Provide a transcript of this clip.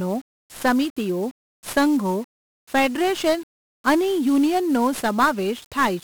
સમિતિઓ, સંઘો, ફેડરેશન અને યુનિયનનો સમાવેશ થાય